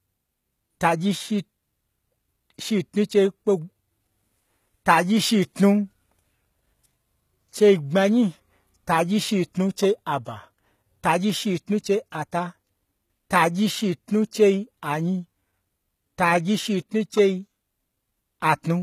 shit shitnu n chei kpe tagyi shitnu chei gbmanyi, tagyi shitnu chei aba, tagyi shitnu chei ata, tagyi shitnu chei anyi, tagyi shitnu chei atnu,